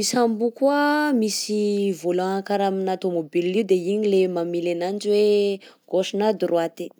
i sambo io koà misy volant kara amina taomaobile io de igny le mamily ananjy hoe gauche na droite.